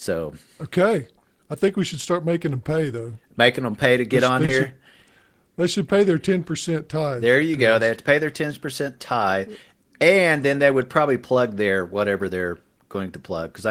So okay, I think we should start making them pay though. Making them pay to get on here. they should pay their ten percent tithe. There you go. They have to pay their ten percent tithe, and then they would probably plug their whatever they're going to plug because I